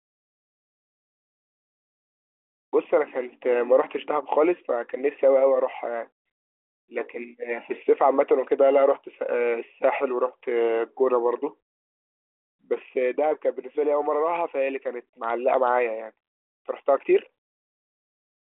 بص انا كنت آه، ما رحتش دهب خالص فكان نفسي قوي قوي اروحها يعني لكن آه، في الصيف عامه وكده لا رحت س- آه، الساحل ورحت آه، الجونه برضو بس آه، دهب كان بالنسبه لي اول مره اروحها فهي اللي كانت معلقه معايا يعني رحتها كتير